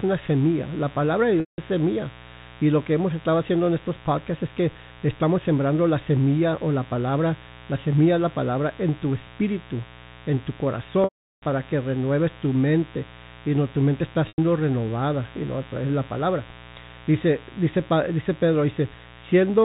una semilla. La palabra de Dios es semilla. Y lo que hemos estado haciendo en estos podcasts es que estamos sembrando la semilla o la palabra, la semilla la palabra en tu espíritu, en tu corazón, para que renueves tu mente, y no tu mente está siendo renovada, y no a través de la palabra. Dice, dice, dice Pedro, dice, siendo